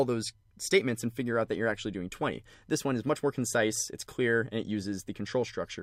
those statements and figure out that you're actually doing 20. This one is much more concise, it's clear, and it uses the control structure